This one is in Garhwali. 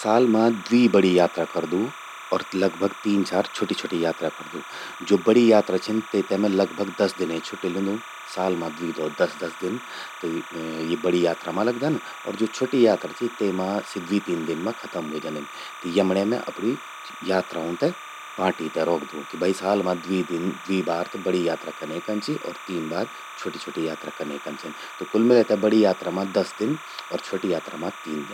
साल मां द्वी बड़ि यात्रा करदू अर लगभग तीन चार छ्वोटि छ्वोटि यात्रा करदू। ज्वो बड़ि यात्रा छिन तेते मैं लगभग दस दिने छुट्टि ल्योंदू। साल मां द्वी दौ दस दस दिन। त यि बड़ि यात्रा मां लगदन और ज्वो छ्वोटि यात्रा छिन, तेमा सि द्वी तीन दिन मां खतम ह्वे जंदिन। त यमण्ये मैं अपणि यात्राओं ते बांटी ते रौखदूं कि भई साल मां द्वी दिन, द्वी बार त बड़ि .यात्रा कने कन चि और तीन बार छ्लोटि छ्वोटि यात्रा कने कन छिन। त कुल मिलै ते बड़ि यात्रा मां दस दिन और छ्वटि यात्रा मां तीन